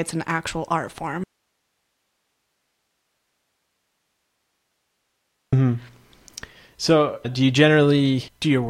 it's an actual art form. Mm-hmm. So, do you generally do your